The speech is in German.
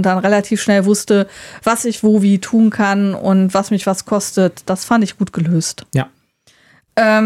dann relativ schnell wusste, was ich wo wie tun kann und was mich was kostet. Das fand ich gut gelöst. Ja. Ähm,